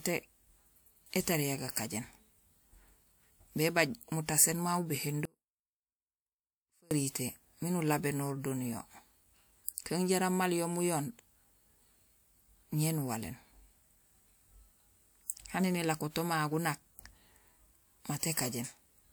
maté étariya gakajéén; bébaj maa mutaséén ubéhén miin ulabénoor do niyo kun jaraam maal yo muyonde ñé nuwaléén. Hani nélakoto maa gunák mat ékajéén